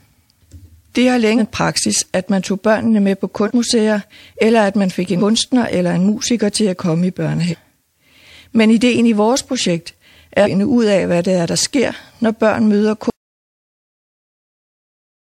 Det har længe en praksis, at man tog børnene med på kunstmuseer, eller at man fik en kunstner eller en musiker til at komme i børnehaven. Men ideen i vores projekt er finde ud af, hvad det er, der sker, når børn møder kunst